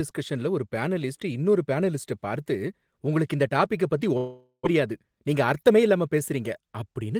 டிஸ்கஷன்ல ஒரு பேனலிஸ்ட் இன்னொரு பேனலிஸ்டைப் பார்த்து "உங்களுக்கு இந்த டாபிக் பத்தி தெரியாது, நீங்க அர்த்தமே இல்லாம பேசுறீங்க" அப்படின்னு